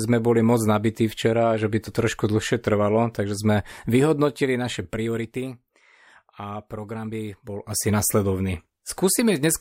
sme boli moc nabití včera a že by to trošku dlhšie trvalo, takže sme vyhodnotili naše priority a program by bol asi nasledovný. Skúsime dneska